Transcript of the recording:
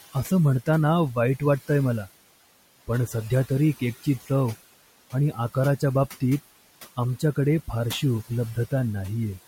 असं म्हणताना वाईट वाटतंय मला, पण सध्यातरी केकची चव आणि आकाराच्या बाबतीत आमच्याकडे फारशी उपलब्धता नाहीये.